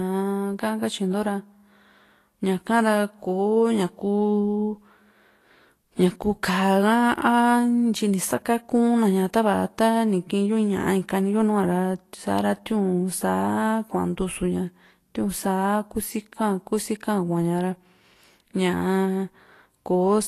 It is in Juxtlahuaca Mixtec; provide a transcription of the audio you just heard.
ñaa ñaka katyinto ra ñaka ra ko´ña kuu ñaku ka´a ha a ntyi ni sakakuna ña tava ta ni kii´yo ñaa ni kani yo nu´a ra sa´ra tiuun saa kua ntusu ña tiuun saa sika ku sikaa kuaaña ra ñaa kò´o